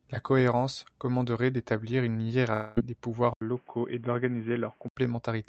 La cohérence commanderait d’établir une hiérarchie des pouvoirs locaux et d’organiser leur complémentarité.